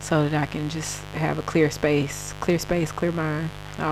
so that I can just have a clear space, clear space, clear mind, all